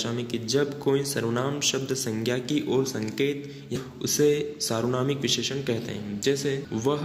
में कि जब कोई सर्वनाम शब्द संज्ञा की ओर संकेत या उसे सार्वनामिक विशेषण कहते हैं जैसे वह